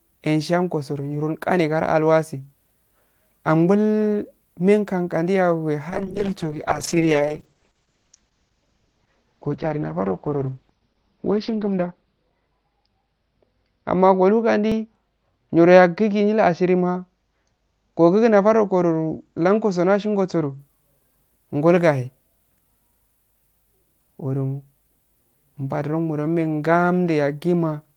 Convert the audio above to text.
Enshankogo niro qani sara alwatsi ambbul men kkan qah suhan misso si asiri ya hey goshari nafar nokododu weshingumda amma solu qanddi niro yaggu shi nil agiri ma gogu gunafar nokododu lonkoso nashingo so du golgahe uwru mpsdu umme ngamdu yagima